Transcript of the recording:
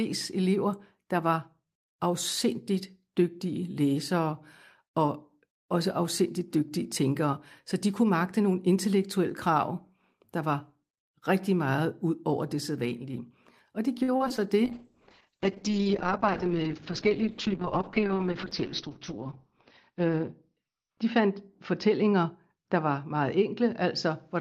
snes elever, der var afsindigt dygtige læsere og også afsindigt dygtige tænkere. Så de kunne magte nogle intellektuelle krav, der var rigtig meget ud over det sædvanlige. Og det gjorde så det, at de arbejdede med forskellige typer opgaver med fortællestrukturer. Øh, de fandt fortællinger, der var meget enkle, altså hvor